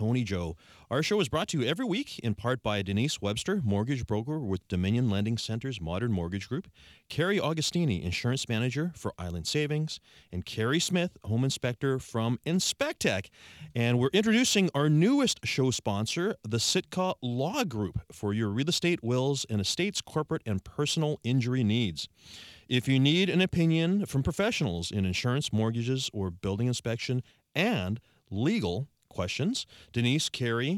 Tony Joe. Our show is brought to you every week in part by Denise Webster, mortgage broker with Dominion Lending Center's Modern Mortgage Group, Carrie Augustini, insurance manager for Island Savings, and Carrie Smith, home inspector from Inspectec. And we're introducing our newest show sponsor, the Sitka Law Group, for your real estate, wills, and estates, corporate, and personal injury needs. If you need an opinion from professionals in insurance, mortgages, or building inspection, and legal questions. Denise, Carrie,